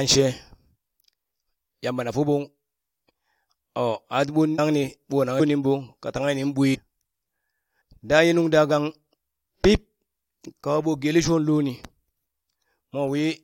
she, Yamba n fobo o atiɓo nangni ɓo nanghe loo niŋ ɓo ka tanghe nin ɓoe, daye nung dagang pib kawa ɓo gelle sho loni mowi